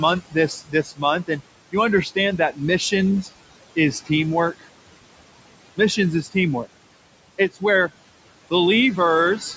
month this, this month, and you understand that missions is teamwork. Missions is teamwork. It's where believers